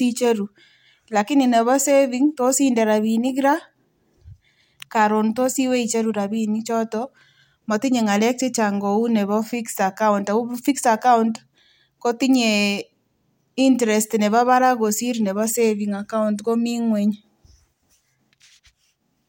icheru. Lakini nebo savings ko sinde rabinik ra karon ko sibeicheru rabinik choto, motinye ng'alek che chang kou nebo fixed account, ago fixed account kotinye interest nebo barak kosir nebo savings account komi ng'weny.